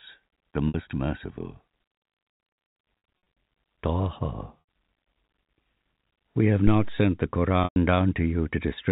the most merciful. Taha We have not sent the Koran down to you to distress